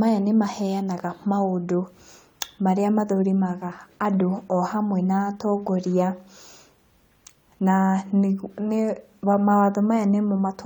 maya nĩ maheanaga maũndũ marĩa mathũrimaga andũ o hamwe na atongoria na mawatho maya nĩmo